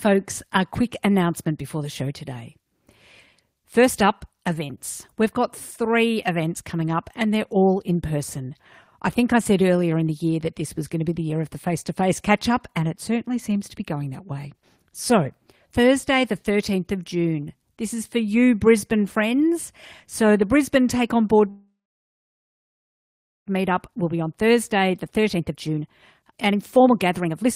folks. A quick announcement before the show today. First up, events. We've got three events coming up, and they're all in person. I think I said earlier in the year that this was going to be the year of the face to face catch up, and it certainly seems to be going that way. So, Thursday, the 13th of June. This is for you, Brisbane friends. So, the Brisbane Take On Board meetup will be on Thursday, the 13th of June an informal gathering of